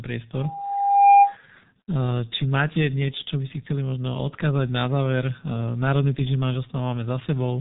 priestor. Eh, či máte niečo, čo by ste chceli možno odkázať na záver? Eh, Národný týždeň manželstva máme za sebou,